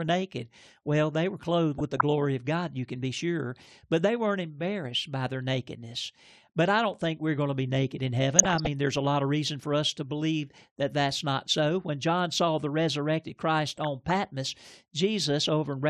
naked. Well, they were clothed with the glory of God, you can be sure, but they weren't embarrassed by their nakedness. But I don't think we're going to be naked in heaven. I mean, there's a lot of reason for us to believe that that's not so. When John saw the resurrected Christ on Patmos, Jesus over in